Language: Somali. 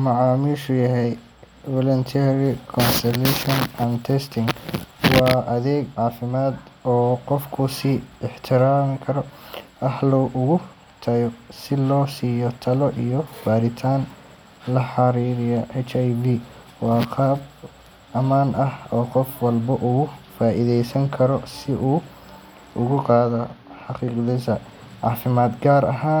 macnihiisu yahay Voluntary Counseling and Testing, waa adeeg caafimaad oo qofku si ikhtiyaari ah ugu tago si loo siiyo talo iyo baaritaan la xiriira HIV. Waa hab ammaan ah oo qof walba uga faa’iidaysan karo si uu u ogaado xaaladdiisa caafimaad, gaar ahaan